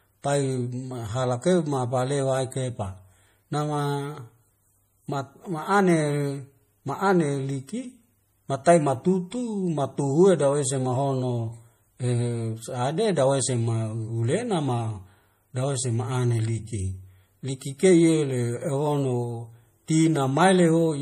pai hala keut ma baleu waike pah nama mat ma'ane ma'ane liki matai matutu matuhua dawei semehono e sa'ade dawei seng mau huhu lena ma dawei sema ane liki liki kei ye le ewono tina le ho